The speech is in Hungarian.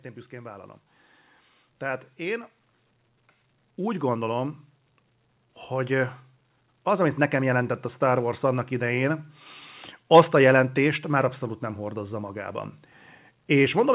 én büszkén vállalom. Tehát én úgy gondolom, hogy az, amit nekem jelentett a Star Wars annak idején, azt a jelentést már abszolút nem hordozza magában. És mondom